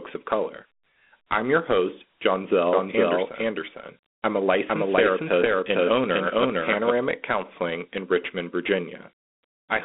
of color. I'm your host, Zell Anderson. I'm a licensed therapist and owner of Panoramic Counseling in Richmond, Virginia. I